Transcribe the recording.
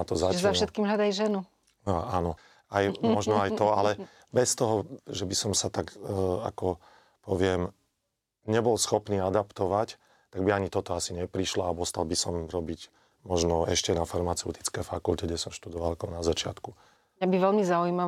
to začalo. Čiže za všetkým hľadaj ženu. No, áno, aj, možno aj to, ale bez toho, že by som sa tak, e, ako poviem, nebol schopný adaptovať, tak by ani toto asi neprišlo, a stal by som robiť možno ešte na farmaceutické fakulte, kde som študoval ako na začiatku. Mňa by veľmi zaujímavalo,